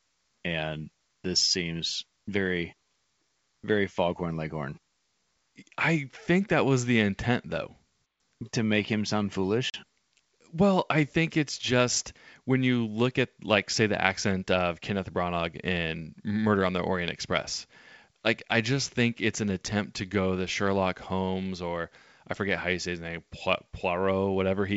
and this seems very very foghorn leghorn. I think that was the intent though. To make him sound foolish? Well, I think it's just when you look at like say the accent of Kenneth Branagh in Murder on the Orient Express like I just think it's an attempt to go the Sherlock Holmes or I forget how you say his name, Poirot, whatever he